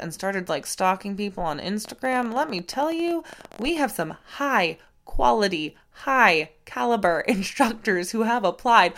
and started like stalking people on Instagram. Let me tell you, we have some high quality, high caliber instructors who have applied.